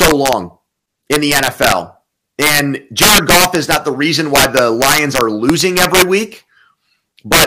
so long in the NFL. And Jared Goff is not the reason why the Lions are losing every week, but